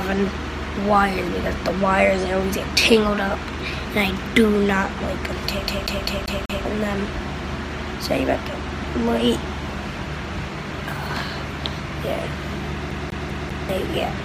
having wires because the wires they always get tangled up and I do not like them tangling them. So you got them late. Uh, yeah. Like, yeah.